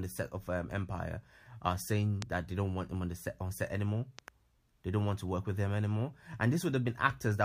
the set of um, Empire are saying that they don't want him on the set on set anymore. They don't want to work with him anymore. And this would have been actors that